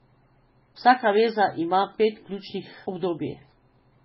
Vsaka veza ima pet ključnih obdobij.